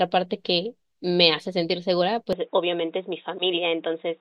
parte que me hace sentir segura, pues obviamente es mi familia. Entonces,